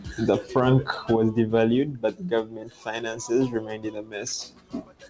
The franc was devalued, but government finances remained in a mess.